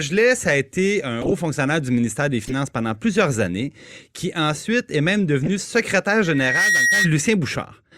ça a été un haut fonctionnaire du ministère des Finances pendant plusieurs années, qui ensuite est même devenu secrétaire général dans le temps de Lucien Bouchard.